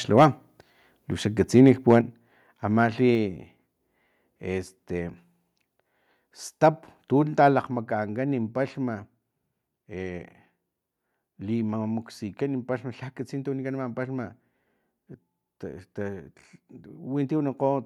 kaxlhawa lu xakatsini puwan amalhi este stap tu talakgmakankan palhma e limamuksikan palhm lu lha katsini tu wanikan aman palhma e winti wanikgo